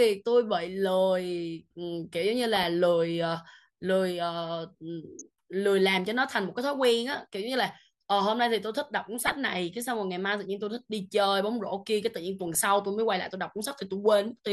việc tôi bị lười ừ, kiểu giống như là lười ờ, lười ờ, ừ, lười làm cho nó thành một cái thói quen á kiểu như là ờ hôm nay thì tôi thích đọc cuốn sách này cái xong rồi ngày mai tự nhiên tôi thích đi chơi bóng rổ kia cái tự nhiên tuần sau tôi mới quay lại tôi đọc cuốn sách thì tôi quên mất